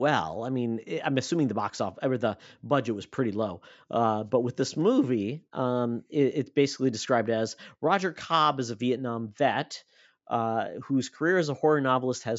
well. I mean, eh, I'm assuming the box office or the budget was pretty low. Uh, but with this movie, um, it, it's basically described as Roger Cobb is a Vietnam vet uh, whose career as a horror novelist has